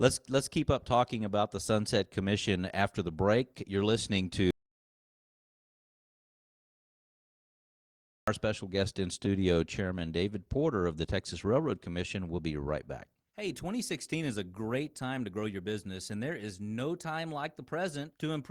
let's let's keep up talking about the Sunset Commission after the break. You're listening to our special guest in studio chairman David Porter of the Texas Railroad Commission. We'll be right back. Hey, 2016 is a great time to grow your business, and there is no time like the present to improve